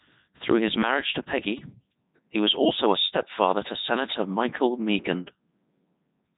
Through his marriage to Peggy, he was also a stepfather to Senator Michael Meighen.